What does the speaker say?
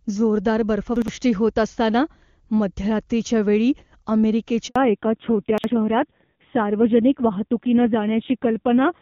जोरदार बर्फवृष्टी होत असताना मध्यरात्रीच्या वेळी अमेरिकेच्या एका छोट्या शहरात सार्वजनिक वाहतुकीनं जाण्याची कल्पना